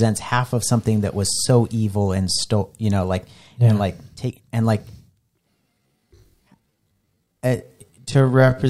half of something that was so evil and stole, you know, like, yeah. and like take, and like, uh, to represent